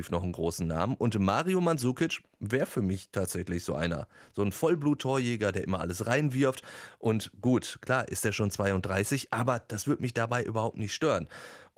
noch einen großen Namen. Und Mario Mandzukic wäre für mich tatsächlich so einer. So ein Vollblut-Torjäger, der immer alles reinwirft. Und gut, klar ist er schon 32, aber das wird mich dabei überhaupt nicht stören.